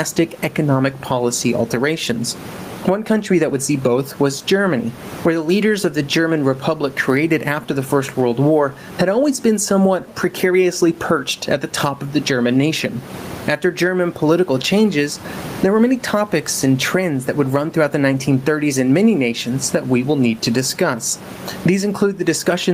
drastic economic policy alterations. One country that would see both was Germany, where the leaders of the German Republic created after the First World War had always been somewhat precariously perched at the top of the German nation. After German political changes, there were many topics and trends that would run throughout the 1930s in many nations that we will need to discuss. These include the discussions